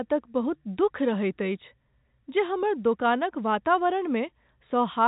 बातक बहुत दुख रहैत अछि जे हमर दोकानक वातावरणमे सौहार्द